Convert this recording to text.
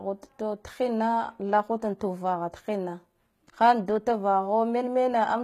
vand to thinna thab hud tuh vaha thinna kando davaho men mena